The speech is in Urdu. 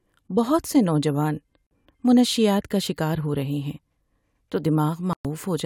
بہت سے نوجوان منشیات کا شکار ہو رہے ہیں تو دماغ ماؤف ہو